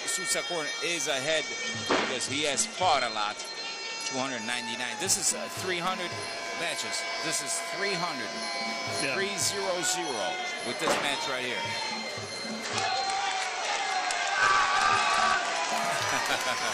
Sudsakorn is ahead because he has fought a lot. 299. This is uh, 300 matches. This is 300, yeah. 300 with this match right here.